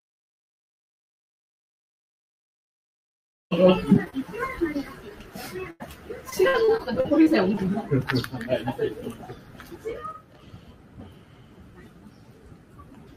知らん中か怒